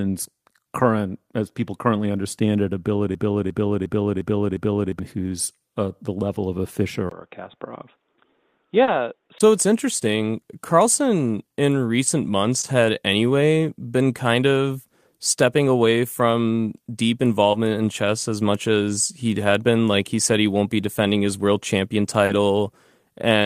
current, as people currently understand it, ability who's uh, the level of a Fischer or a Kasparov? Yeah, so it's interesting. Carlsen in recent months had anyway been kind of stepping away from deep involvement in chess as much as he had been. Like he said, he won't be defending his world champion title